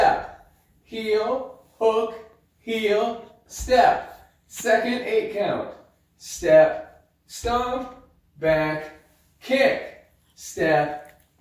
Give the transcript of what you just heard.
step, heel, hook, heel, step. Second eight count, step, stomp, back, kick, step,